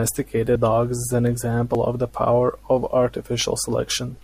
domesticated dogs is an example of the power of artificial selection.